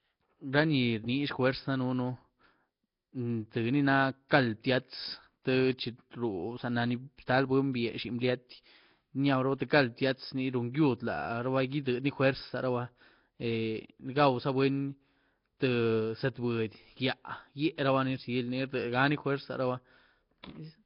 Ra ní rniezh guerz danën, tïé ni náh cald btiatz, tïe chi ruu, zná ztaal buny biee xiny bliaty, nyauraba tïé cald btiatz, ní run yúd larubaa idiedyni guerz laruba gwauza buny tïé zatbudy gyíá, gyíérabaní rzily, rdiedganí guerz laraba.